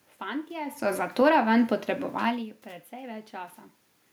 Fantje so za to raven potrebovali precej več časa.